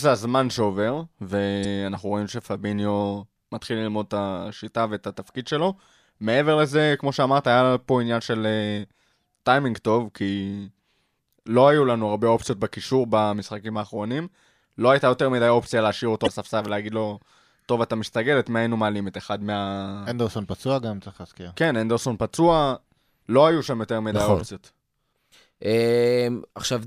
זה הזמן שעובר, ואנחנו רואים שפביניו מתחיל ללמוד את השיטה ואת התפקיד שלו. מעבר לזה, כמו שאמרת, היה פה עניין של טיימינג אה, טוב, כי לא היו לנו הרבה אופציות בקישור במשחקים האחרונים. לא הייתה יותר מדי אופציה להשאיר אותו על הספסל ולהגיד לו, טוב, אתה מסתגל, את מי היינו מעלים? את אחד מה... אנדרסון פצוע גם, צריך להזכיר. כן, אנדרסון פצוע, לא היו שם יותר מדי נכון. אופציות. אמ, עכשיו,